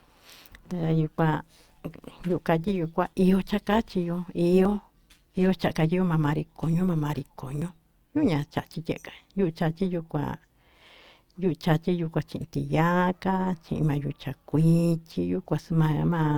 ta yukua yu'u katyi yukua io chakachiyo io iocha'a katyiyo mamari koño mamari koño yu'u ña chachi tye'ka yu'u chachi yukua yu'u chachi yukua chi'i tiyaka chi'i tiyaka chi'i ma yucha kuichi yukua ma ma